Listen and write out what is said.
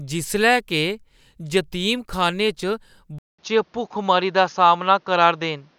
जिसलै के जतीमखान्ने च बच्चे भुखमरी दा सामना करा 'रदे न ।